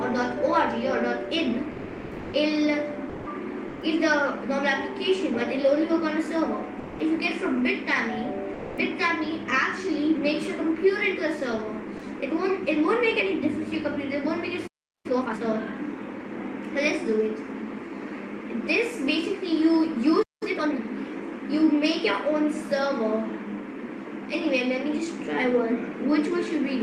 or .org or .in, it'll it's the normal application, but it'll only work on a server. If you get from Bitnami, Bitnami actually makes your computer into a server. It won't, it won't make any difference to your computer. It won't make it slower, faster. But let's do it this basically you use it on you make your own server anyway let me just try one which one should we